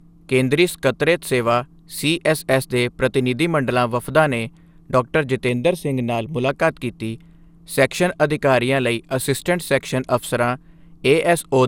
ਕੇਂਦਰੀ ਸਕੱਤਰੇਤ ਸੇਵਾ ਸੀਐੱਸਐੱਸ ਦੇ ਪ੍ਰਤੀਨਿਧੀ ਮੰਡਲਾਂ ਵਫਦਾਂ ਨੇ ਡਾ ਜਿਤੇਂਦਰ ਸਿੰਘ ਨਾਲ ਮੁਲਾਕਾਤ ਕੀਤੀ, ਸੈਕਸ਼ਨ ਅਧਿਕਾਰੀਆਂ ਲਈ ਅਸਿਸਟੈਂਟ ਸੈਕਸ਼ਨ ਅਫ਼ਸਰਾਂ ਏਐੱਸਓ